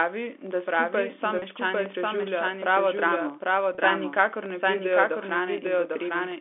Pravi, da skupaj s someščani preživlja pravo dramo, saj nikakor ne pridejo do hrane in potrebnih